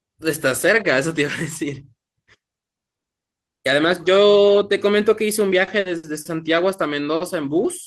está cerca, eso te iba a decir. Y además yo te comento que hice un viaje desde Santiago hasta Mendoza en bus.